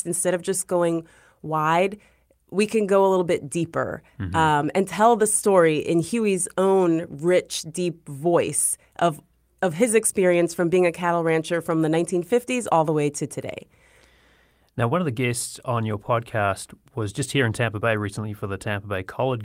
instead of just going wide we can go a little bit deeper mm-hmm. um, and tell the story in Huey's own rich, deep voice of of his experience from being a cattle rancher from the 1950s all the way to today. Now, one of the guests on your podcast was just here in Tampa Bay recently for the Tampa Bay Collard